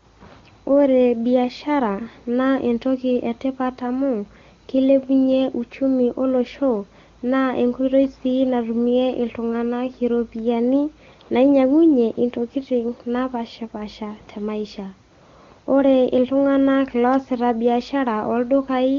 Ore biashara naa entoki e tipat amu, keilepunye uchumi olosho, naa enkoitoi sii natumie iltung'ana iropiani nainyang'unye intokitin napaashipaasha te maisha. Ore iltung'ana oasita biashara ooldukai,